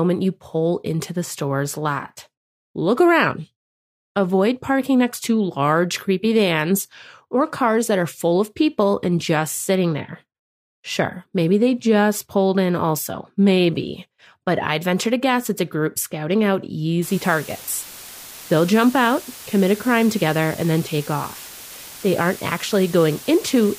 moment you pull into the store's lot. Look around. Avoid parking next to large, creepy vans or cars that are full of people and just sitting there. Sure, maybe they just pulled in also. Maybe. But I'd venture to guess it's a group scouting out easy targets. They'll jump out, commit a crime together, and then take off. They aren't actually going into